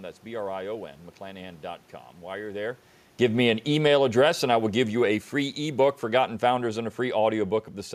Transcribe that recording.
That's B R I O N, McClanahan.com. While you're there, give me an email address and I will give you a free ebook, Forgotten Founders, and a free audiobook of the